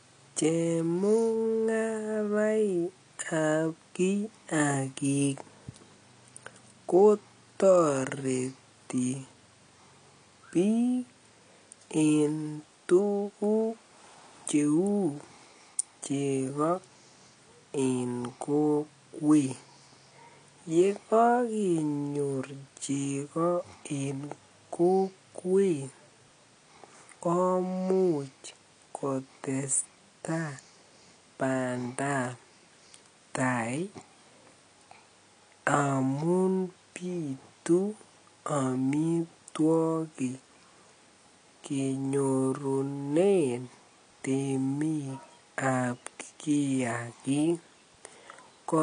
Chemungaraikab kiakik kotoreti biik en tukuk cheu chekoo en kokwet, yekokenyor cheko en kokwet komuch kotesta bandab taai amun bitu amitwokik kenyorunen temikab kiakik,